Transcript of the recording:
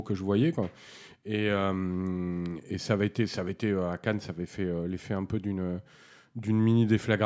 que je voyais. Euh, et, ça avait été, ça avait été euh, à Cannes, ça avait fait euh, l'effet un peu d'une mini déflagration.